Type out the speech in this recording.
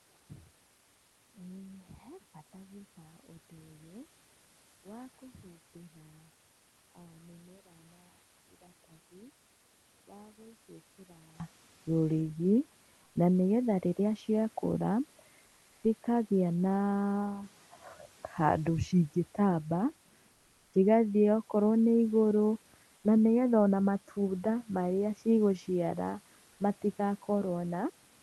Ĩĩ he bata gwĩka ũndũ ũyũ wa kũhumbĩra mĩmera na ĩratathi wa gũciĩkĩra rũrigi na nĩgetha rĩrĩa ciakũra cikagĩa na handũ cingĩtamba cigathĩĩ ũkorwo nĩ igũrũ na nĩgetha ona matunda marĩa cigũciara matĩgakorwo